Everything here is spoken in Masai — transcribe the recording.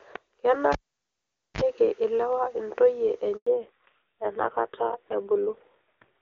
Kenare netaaniki ilewa ntoyie enye enaka ebulu.